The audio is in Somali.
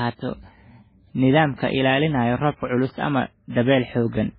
lahaato nidaam ka ilaalinaya roobka culus ama dabayl xooggan.